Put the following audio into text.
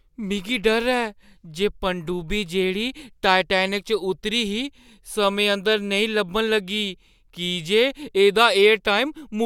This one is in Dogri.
मिगी डर ऐ जे पनडुब्बी जेह्ड़ी टाइटैनिक च उतरी ही, समें अंदर नेईं लब्भन लगी की जे एह्दा एयर टाइम